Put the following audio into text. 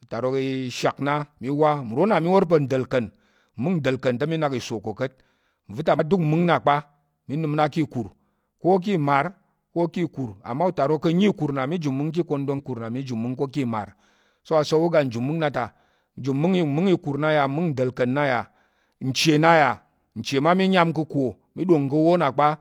utarok i shak na i wa, nro nna mi wor pa̱ nɗa̱lka̱n mi nak iso ko ka̱t nva̱ ta mung nna kpa mi nəm na ká̱ ikur, ko ki mar, te utarok ka̱ nyi nkur nna mi jum mung ká̱ ikoɗong ikur na mi jum ko ki imar, mung ikur na ya mung nɗa̱lka̱n nna ya, nche nna ya, nche mma mi nyam ka̱ ako, mi ɗong ka̱ awo nna kpa